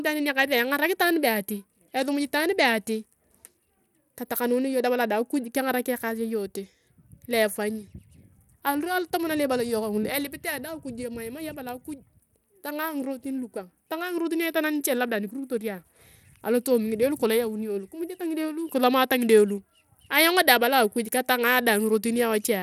itaan bei ati. Totakanunea iyong dae. Abala akuj kengarak ekaas yeyote, lo efanyi. Alu ruwa alutomon aluibala iyong kangulu, elipit ayong dae akuj emaimai abala akuj tangaa ngirotin lukuang, tangaa ngirotin aitaan aniche labda anikirukit ka ayong. Alotoomi ngide lukolong iyauni iyong lu, kimujeta ngide lu, kizomata ngide lu. Ayong deng abala ayana akuj kataa ayong deng ngirotin awache,